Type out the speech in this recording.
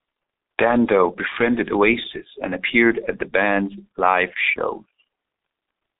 Dando befriended Oasis and appeared at the band's live shows.